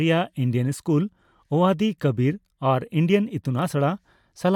ᱨᱮᱭᱟᱜ Indian school Wadi Kabir ᱟᱨ Indian ᱤᱛᱩᱱ ᱟᱥᱲᱟ ,